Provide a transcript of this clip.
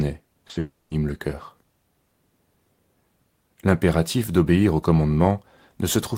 connaît ce anime le cœur. L'impératif d'obéir au commandement ne se trouve